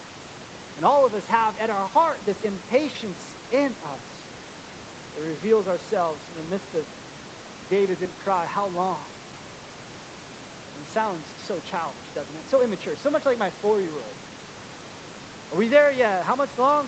And all of us have at our heart this impatience in us that reveals ourselves in the midst of David's cry, How long? And it sounds so childish, doesn't it? So immature, so much like my four year old. Are we there yet? How much longer?